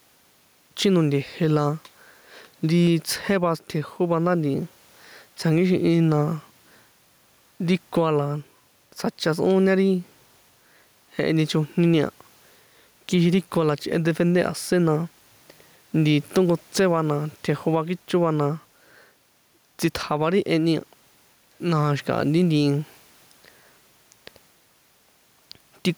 chino nte̱je̱ la, ri tsje va tjejó va ndá nti tsjankixinhini na ri ko a la tsjacha tsꞌoña ri jeheni, chojni ni a, kixin ri ko a la chꞌe defender a̱sén na nti tonkotse va na tjejo va kicho va, na tsitja va ri e ni a, na xi̱kaha ri nti, ti